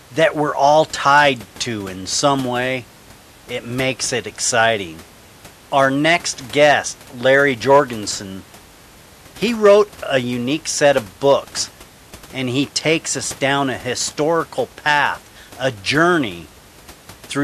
that we're all tied to in some way, it makes it exciting. Our next guest, Larry Jorgensen, he wrote a unique set of books and he takes us down a historical path, a journey through